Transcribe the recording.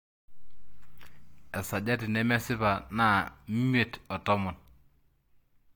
Esajati nemesipa naa miet o tomon.